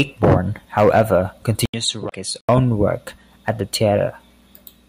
Ayckbourn, however, continues to write his own work at the theatre.